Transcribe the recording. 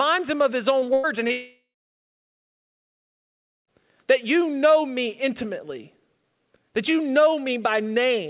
reminds him of his own words and he that you know me intimately, that you know me by name,